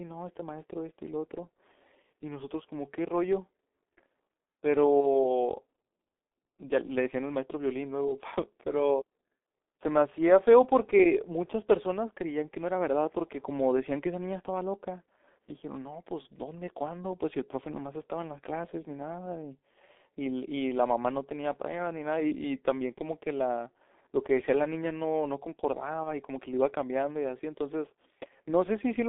no, este maestro, esto y lo otro, y nosotros como, ¿qué rollo? Pero ya le decían el maestro violín luego, pero se me hacía feo porque muchas personas creían que no era verdad, porque como decían que esa niña estaba loca, dijeron, no, pues, ¿dónde, cuándo? Pues si el profe nomás estaba en las clases ni nada, y, y la mamá no tenía pruebas ni nada. Y, y también como que la, lo que decía la niña no, no concordaba y como que le iba cambiando y así. Entonces, no sé si sí lo